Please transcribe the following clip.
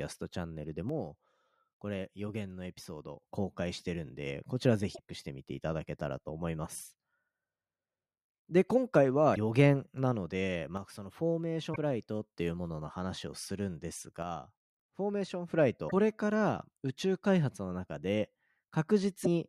ャストチャンネルでも、これ予言のエピソード公開してるんで、こちらぜックしてみていただけたらと思います。で、今回は予言なので、まあ、そのフォーメーシフライトっていうものの話をするんですが、フォーメーションフライト、これから宇宙開発の中で確実に